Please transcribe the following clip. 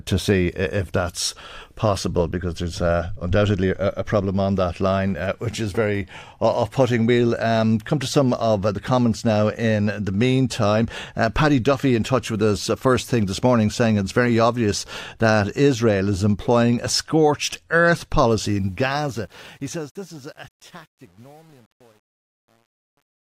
to see if that's possible because there's uh, undoubtedly a, a, problem on that line, uh, which is very off putting. We'll um, come to some of the comments now in the meantime. Uh, Paddy Duffy in touch with us uh, first thing this morning saying it's very obvious that Israel is employing a scorched earth policy in Gaza. He says this is a tactic normally employed by a defending